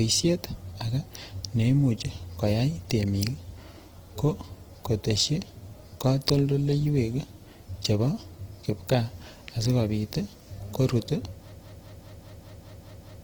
boisiet ake ne Imuch koyai temik ii ko kotesyi katoldoywek chebo kipkaa asikobit korut kororonitu